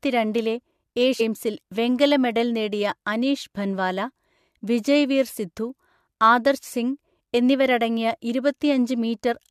Asian ഗെയിംസിൽ വെങ്കല medal നേടിയ അനീഷ് ഭൻവാല, വിജയ്വീർ സിദ്ധു, ആദർശ് സിംഗ് എന്നിവരടങ്ങിയ ഇരുപത്തിഅഞ്ച് മീറ്റർ